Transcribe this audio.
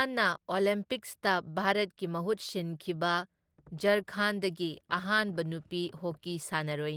ꯑꯣꯂꯦꯝꯄꯤꯛꯁꯇ ꯚꯥꯔꯠꯀꯤ ꯃꯍꯨꯠ ꯁꯤꯟꯈꯤꯕ ꯓꯥꯔꯈꯟꯗꯒꯤ ꯑꯍꯥꯟꯕ ꯅꯨꯄꯤ ꯍꯣꯀꯤ ꯁꯥꯟꯅꯔꯣꯏꯅꯤ꯫